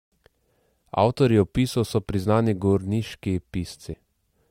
Avtorji opisov so priznani gorniški pisci.